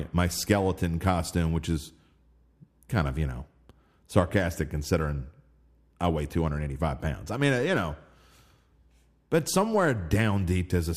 my skeleton costume, which is kind of, you know, sarcastic considering I weigh 285 pounds. I mean, uh, you know, but somewhere down deep there's a